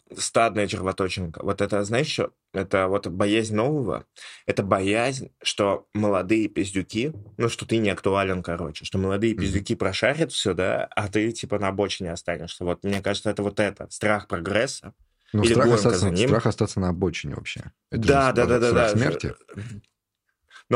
а, стадная червоточинка. Вот это, знаешь, что? Это вот боязнь нового. Это боязнь, что молодые пиздюки, ну, что ты не актуален, короче, что молодые mm-hmm. пиздюки прошарят все, да, а ты, типа, на обочине останешься. Вот, мне кажется, это вот это, страх прогресса. Ну, страх остаться, страх остаться на обочине вообще. Это да, же, да, да, да, да. смерти. Но